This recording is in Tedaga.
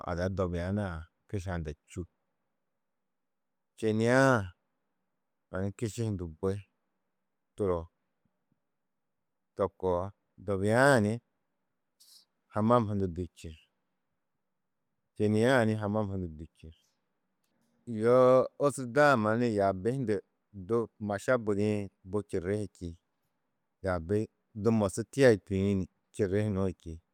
ada dobia nuã kiša hunda čû. Čênie-ã mannu kiši hundu bui turo to koo, dobiaa-ã ni hamam hundu du čî, čênie-ã ni hamam hundu du čî. Yoo ôsurda-ã mannu yaabi hundu du maša budiĩ bu čirri hi čî, yaabi du mosu tia yûtiĩ ni čirri hunu hu čî.